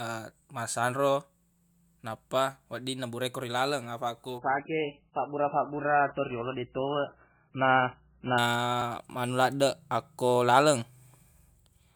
bangsa na ro nappa wedding naburai kero ilaleng afaq ko fake fabbura-fabbura toriyolo deq tonge na manu laddeq akko laleng